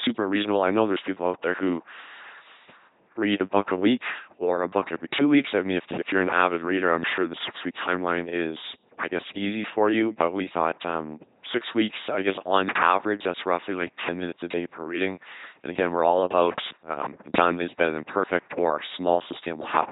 super reasonable. I know there's people out there who read a book a week or a book every two weeks. I mean, if, if you're an avid reader, I'm sure the six week timeline is, I guess, easy for you. But we thought um, six weeks, I guess, on average, that's roughly like 10 minutes a day per reading. And again, we're all about um, done is better than perfect or small, sustainable habits.